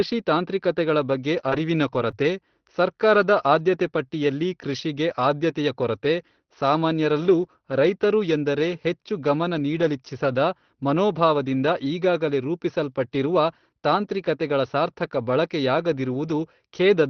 ಕೃಷಿ ತಾಂತ್ರಿಕತೆಗಳ ಬಗ್ಗೆ ಅರಿವಿನ ಕೊರತೆ, ಸರ್ಕಾರದ ಆದ್ಯತೆ ಪಟ್ಟಿಯಲ್ಲಿ ಕೃಷಿಗೆ ಆದ್ಯತೆಯ ಕೊರತೆ, ಸಾಮಾನ್ಯರಲ್ಲೂ ರೈತರು ಎಂದರೆ ಹೆಚ್ಚು ಗಮನ ನೀಡಲಿಚ್ಛಿಸದ ಮನೋಭಾವದಿಂದ ಈಗಾಗಲೇ ರೂಪಿಸಲ್ಪಟ್ಟಿರುವ ತಾಂತ್ರಿಕತೆಗಳ ಸಾರ್ಥಕ ಬಳಕೆಯಾಗದಿರುವುದು ಖೇದದ